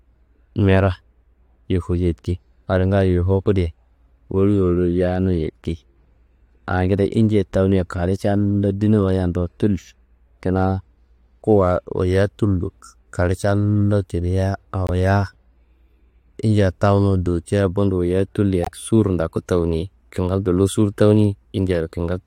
mera yufu yediki, adi ngayo yufu kudia woli woli yayania yediki, angede inji tawunia kalewo callo dina wayian do tulli. Kina kuwayi woyia tullu kalewo callo cilia awoya injia tawuno docia, bundo wayia tullia sur ndoku tawuni. Kingal tullo sur tawuni, injiaro kingal